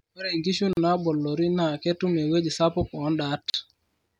ore inkishu naaboloi naa ketum eweji sapuk ooindaat